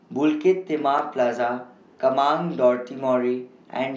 Bukit Timah Plaza and Jalan